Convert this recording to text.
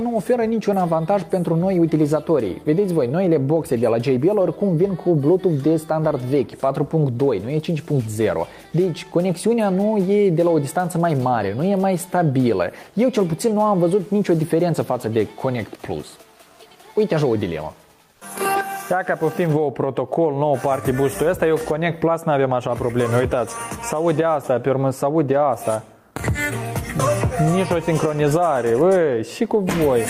nu oferă niciun avantaj pentru noi utilizatorii. Vedeți voi, noile boxe de la JBL oricum vin cu Bluetooth de standard vechi, 4.2, nu e 5.0. Deci, conexiunea nu e de la o distanță mai mare, nu e mai stabilă. Eu cel puțin nu am văzut nicio diferență față de Connect Plus. Uite așa o dilemă. Dacă poftim vouă protocol nou party boost-ul ăsta, eu Connect Plus nu avem așa probleme, uitați. sau aude asta, pe urmă să aude asta. ніж о синхронізарі. Ей, сіковой.